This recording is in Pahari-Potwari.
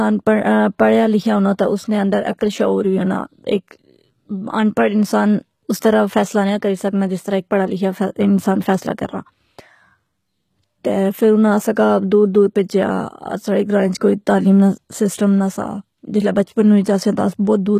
پڑھیا لکھیا ہونا تہ اس نے اندر عقل شعور وی ہونا۔ ایک انپڑھ انسان اس طرح فیصلہ نیا کری سکنا جس طرح ایک پڑھا لکھیا انسان فیصلہ کرناں۔ تہ فر اناں نے اسا کا دور دور پیجیا۔ آساڑے گراں اچ کوئی تعلیم نہ سسٹم نہ سا۔ جسلہ بچپن وچ اسے تہ اس بہت